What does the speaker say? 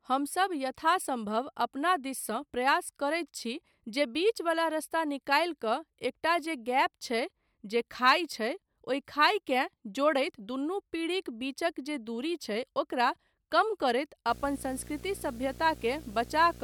हमसब यथासम्भव अपना दिससँ प्रयास करैत छी जे बीच वला रस्ता निकालि कऽ एकटा जे गैप छै, जे खाइ छै, ओहि खाइकेँ जोड़ैत दुनू पीढ़ीक बीचक जे दूरी छै ओकरा कम करैत अपन संस्कृति सभ्यता केँ बचा